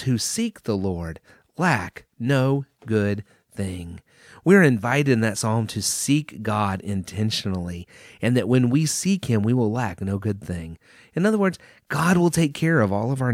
who seek the Lord lack no good thing. We're invited in that psalm to seek God intentionally, and that when we seek Him, we will lack no good thing. In other words, God will take care of all of our